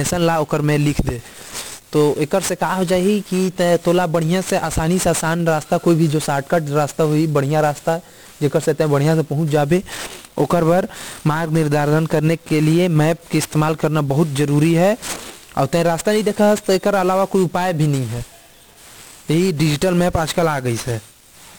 से तोके रास्ता खोजे म आसानी होही।